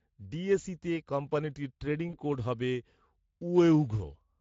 ডিএসইতে কোম্পানিটির trading code হবে ঊএঊঘ